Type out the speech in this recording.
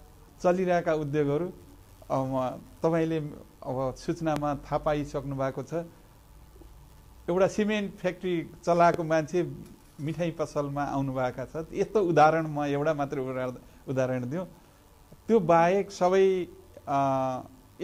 चलिरहेका उद्योगहरू तपाईँले अब सूचनामा थाहा पाइसक्नु भएको छ एउटा सिमेन्ट फ्याक्ट्री चलाएको मान्छे मिठाई पसलमा आउनुभएका छ यस्तो उदाहरण म एउटा मात्र उदाहरण दिउँ त्यो बाहेक सबै